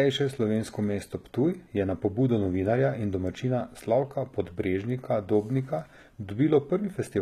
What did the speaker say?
slovensko mesto Ptuj je na pobudo novinarja in domačina Slavka Podbrežnika Dobnika dobilo prvi